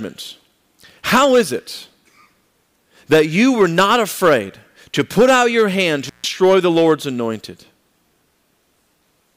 How is it that you were not afraid to put out your hand to destroy the Lord's anointed?